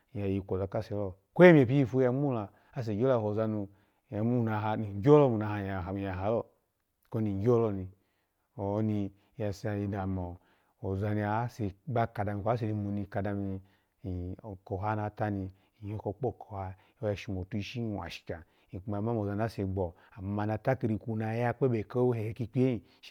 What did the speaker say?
kase nilo, kwa emiye piya pu ya angwola, ase gyo yahoza nu kwe oma naha iyahalo koni igyoloni, oni ya sayi damimo, oza nase ba kadami kwe ase ni moni iyoko kpokoha nato, oya shomotu ishi mwashika, iki ma mo oza nase gbo ina takiri gulo shini na piye dede kikpiyehin